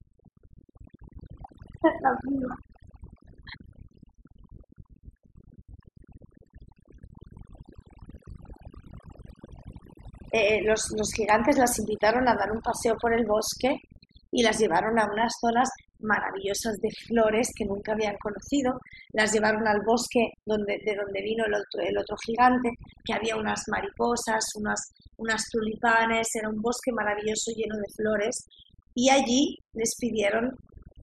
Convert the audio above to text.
eh, eh, los, los gigantes las invitaron a dar un paseo por el bosque y las llevaron a unas zonas maravillosas de flores que nunca habían conocido, las llevaron al bosque donde, de donde vino el otro, el otro gigante, que había unas mariposas, unas, unas tulipanes, era un bosque maravilloso lleno de flores, y allí les pidieron